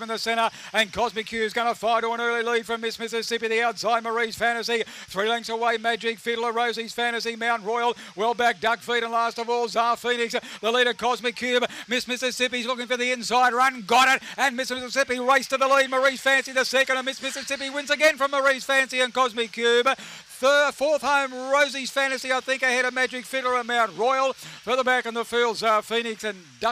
in the centre. And Cosmic Cube is going to fight to an early lead from Miss Mississippi. The outside Marie's Fantasy. Three lengths away, Magic Fiddler, Rosie's Fantasy, Mount Royal. Well back, Duck Feet, and last of all, Zar Phoenix. The leader, Cosmic Cube. Miss Mississippi's looking for the inside run. Got it. And Miss Mississippi race to the lead. Marie's Fancy the second. And Miss Mississippi wins again from Marie's Fancy and Cosmic Cube. Third, fourth home, Rosie's Fantasy, I think, ahead of Magic Fiddler and Mount Royal. Further back in the fields are uh, Phoenix and Duck